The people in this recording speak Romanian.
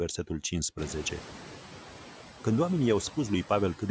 versetul 15. Când oamenii i-au spus lui Pavel cât de